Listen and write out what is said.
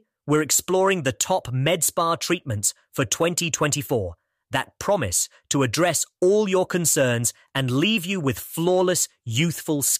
we're exploring the top MedSpa treatments for 2024 that promise to address all your concerns and leave you with flawless, youthful